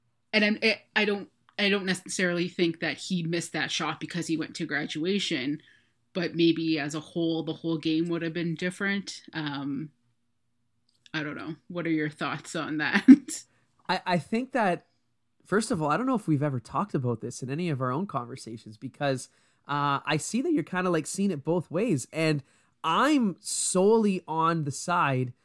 and I'm, it, eh, I don't I don't necessarily think that he missed that shot because he went to graduation, but maybe as a whole, the whole game would have been different. Um, I don't know. What are your thoughts on that? I, I think that, first of all, I don't know if we've ever talked about this in any of our own conversations because uh, I see that you're kind of like seeing it both ways. And I'm solely on the side